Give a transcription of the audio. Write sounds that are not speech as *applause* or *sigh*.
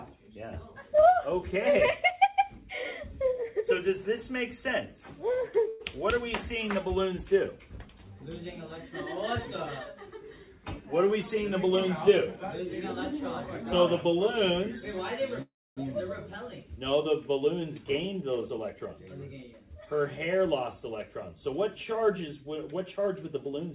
Yeah. *laughs* Okay. so does this make sense? What are we seeing the balloons do? Losing electrons. What are we seeing the balloons do? Losing electrons. So the balloons. Wait, why they they're repelling? No, the balloons gained those electrons. Her hair lost electrons. So what charges? What charge would the balloons